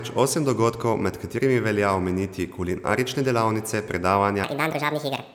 osem dogodkov, med katerimi velja omeniti kulinarične delavnice, predavanja in dan družabnih iger.